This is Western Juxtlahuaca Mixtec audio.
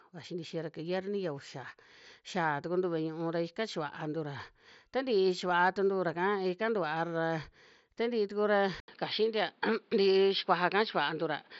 vaxi ntixira ki yierni ya uxa, yiaa tukuntu ve'e ñu'u ra ika chikantura ta ntii chikua tuntura ka, ika tuvara ra, ta ntii tuku ra kaxi ntia tintii xikuaja'ka chuvantura